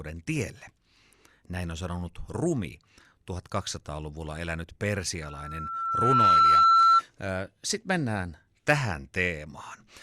tielle. Näin on sanonut Rumi, 1200-luvulla elänyt persialainen runoilija. Sitten mennään tähän teemaan.